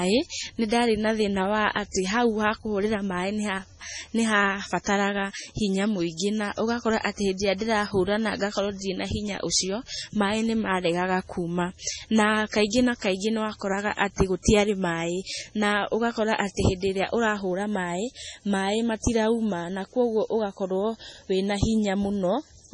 nĩ ndarĩ na thĩna wa atĩ hau ha kũhũrĩra maĩ nĩ ha nĩ ha bataraga hinya mũingĩ na ũgakora atĩ hĩndĩ ĩrĩa ndĩrahũra na ngakorwo ndirĩ na hinya ũcio, maĩ nĩ maregaga kuuma, na kaingĩ na kaingĩ nĩ wakoraga atĩ gũtiarĩ maĩ, na ũgakora atĩ hĩndĩ ĩrĩa ũrahũra maĩ, maĩ matirauma na kwoguo ũgakorwo wĩna hinya mũno